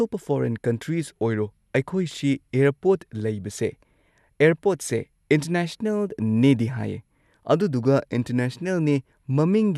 ꯑꯇꯣꯞꯄ foreign countries ꯑꯣꯏꯔꯣ ꯑꯩꯈꯣꯏ ꯁꯤ ꯑꯦꯔꯄꯣꯔꯠ ꯂꯩꯕꯁꯦ ꯑꯦꯔꯄꯣꯔꯠꯁꯦ ꯏꯟꯇꯔꯅꯦꯁꯅꯦꯜꯅꯦꯗꯤ ꯍꯥꯏꯌꯦ ꯑꯗꯨꯗꯨꯒ ꯏꯟꯇꯔꯅꯦꯁꯅꯦꯜꯅꯦ ꯃꯃꯤꯡꯒꯤ